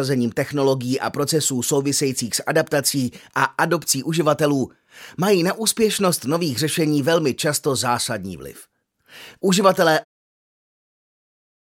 nasazením technologií a procesů souvisejících s adaptací a adopcí uživatelů mají na úspěšnost nových řešení velmi často zásadní vliv. Uživatelé obecně vnímají změnu bez